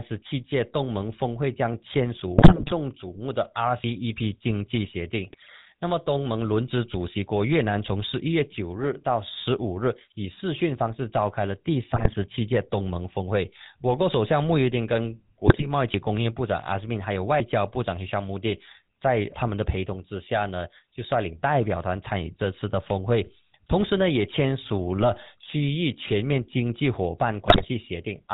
十七届东盟峰会将签署万众瞩目的 RCEP 经济协定。那么，东盟轮值主席国越南从十一月九日到十五日，以视频方式召开了第三十七届东盟峰会。我国首相穆尤丁跟国际贸易及工业部长阿斯敏，还有外交部长谢尚武蒂，在他们的陪同之下呢，就率领代表团参与这次的峰会，同时呢，也签署了区域全面经济伙伴关系协定